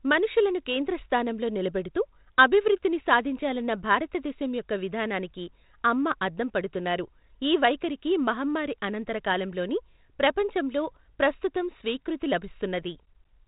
మనుషులను కేంద్రస్థానంలో నిలబెడుతూ అభివృద్ధిని సాధించాలన్న భారతదేశం యొక్క విధానానికి అమ్మ అద్దం పడుతున్నారు, ఈ వైఖరికి మహమ్మారి అనంతర కాలం లోని ప్రపంచంలో ప్రస్తుతం స్వీకృతి లభిస్తున్నది